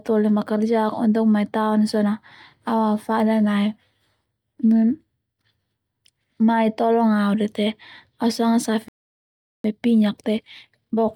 hatoli makerja untuk mai taon sone au afadan ae mai tolong au de te au sanga safe pinyak te bokor